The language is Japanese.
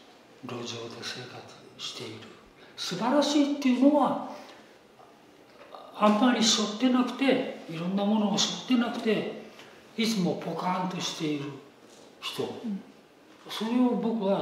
路上で生活している素晴らしいっていうのはあんまり背負ってなくていろんなものを背負ってなくていつもポカンとしている人、それを僕は